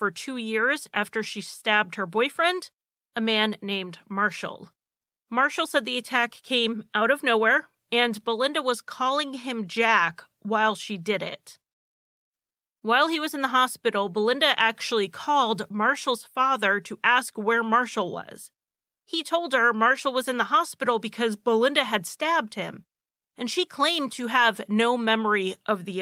for two years after she stabbed her boyfriend, a man named Marshall. Marshall said the attack came out of nowhere, and Belinda was calling him Jack while she did it. While he was in the hospital, Belinda actually called Marshall's father to ask where Marshall was. He told her Marshall was in the hospital because Belinda had stabbed him, and she claimed to have no memory of the